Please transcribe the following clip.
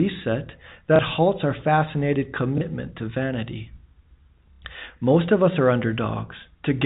reset that halts our fascinated commitment to vanity. Most of us are underdogs. Together